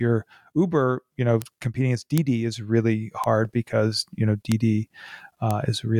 you're Uber, you know competing against DiDi is really hard because you know DiDi uh, is